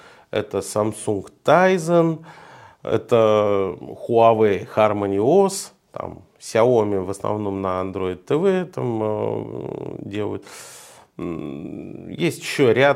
это Samsung Tizen, это Huawei Harmony OS, там Xiaomi в основном на Android TV там э, делают. Есть еще ряд